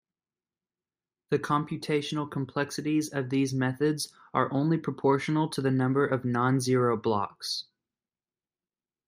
The computational complexities of these methods are only proportional to the number of non-zero blocks.